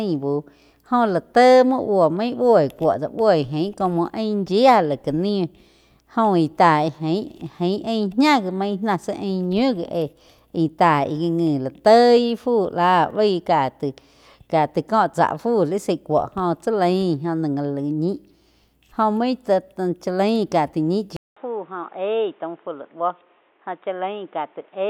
naí búh jóh lá te muo búo máin bui cuo do boi gain como ain yía lá ká ni jó íh taig ain ain ñáh gi main náh zi ain ñiu gi éh íh taig íh ngui la toi fu lá baí ka ti, ka ti có tsá fu li zaí cuo jo tsá lain jo ná laig ñi óh maig chá lain ká ti ñih chía fu jó eig taum fu laig buó joh chá lain ka ti